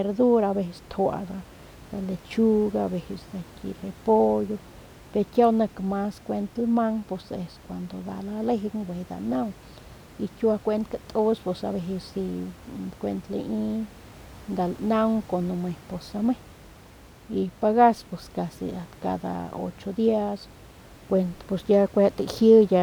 verdura aveces tjua nda lechuga aveces nda ki repollo pero kiau nep mas kuent lamang pues es kuando nda lalejeng bijiy nda naung y kiua kuent katus si kuent lai nda lanaug kun ame pus ame y pagas pus casi ast cada ocho dias kuent pus ya kueje ki taji